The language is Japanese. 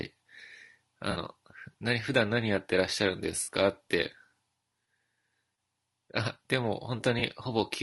あの、何、普段何やってらっしゃるんですかって、あ、でも本当にほぼ9